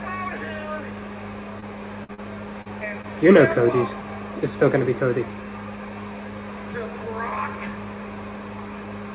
You know Cody's, it's still going to be Cody. To Brock